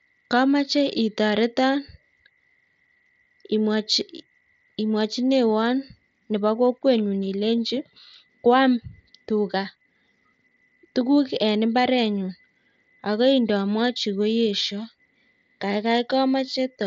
Kamache itoreton imwachineiwon nebo kokwenyu ilenchi koam tuga tukuk eng imbarenyu akoi ndamwachi koesho kaikai kameche